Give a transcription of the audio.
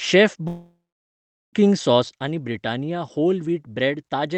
Chef Boss cooking sauce आनी Britannia whole wheat bread ताजें नाशिल्ले.